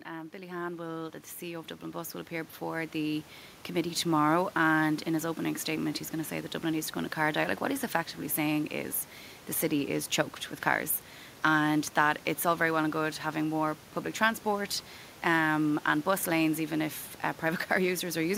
Um, Billy Hann will, the CEO of Dublin Bus, will appear before the committee tomorrow, and in his opening statement, he's going to say that Dublin needs to go on a car diet. Like what he's effectively saying is the city is choked with cars, and that it's all very well and good having more public transport um, and bus lanes, even if uh, private car users are using